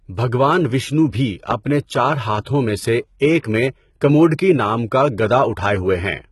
بھگوان وشنو بھی اپنے چار ہاتھوں میں سے ایک میں کموڈکی نام کا گدا اٹھائے ہوئے ہیں۔